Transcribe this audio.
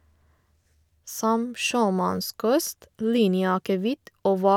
Som sjømannskost, linjeakevitt og